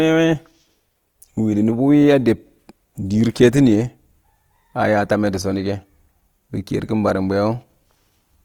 nɛ wɛ iɪng wɪɪn dɪ yamba wɪɪn a deb diri keton nɪyɛ a yo tamɛ dɪ shonɪ kɛ bɪ kerkin baren bwe wo